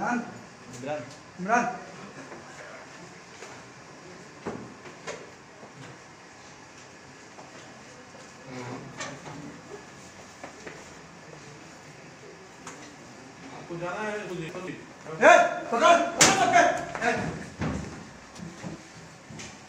इमरान इमरान इमरान आपको जाना है सनू जी ए पकड़ पकड़ पकड़